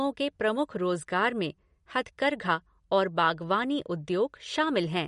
के प्रमुख रोज़गार में हथकरघा और बागवानी उद्योग शामिल हैं।